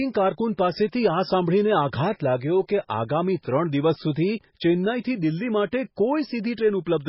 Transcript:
કારકુન પાસેથી આ સાંભળીને આઘાત લાગ્યો કે આગામી ત્રણ દિવસ સુધી ચેન્નઈથી દિલ્હી માટે કોઈ સીધી ટ્રેન ઉપલબ્ધ